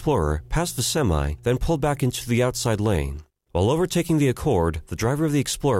Explorer, passed the semi, then pulled back into the outside lane. While overtaking the Accord, the driver of the Explorer